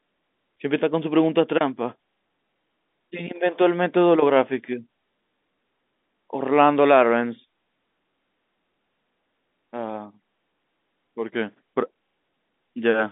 Siempre está con sus preguntas trampa. ¿Quién inventó el método holográfico? Orlando Lawrence. Ah, ¿por qué? Por- ya.